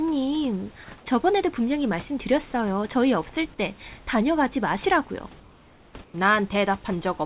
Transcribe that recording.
어머님, 저번에도 분명히 말씀드렸어요. 저희 없을 때 다녀가지 마시라고요. 난 대답한 적